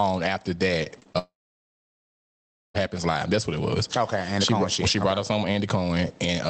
on after that, uh, Happens Live. That's what it was. Okay, Andy she, Cohen. She, she brought okay. up something with Andy Cohen, and